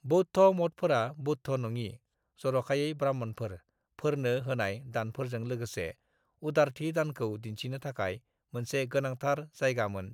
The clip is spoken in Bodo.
बौद्ध मठफोरा बौद्धों-नङि (जरखायै ब्राह्मणफोर)फोरनो होनाय दानफोरजों लोगोसे उदारथि दानखौ दिन्थिनो थाखाय मोनसे गोनांथार जायगामोन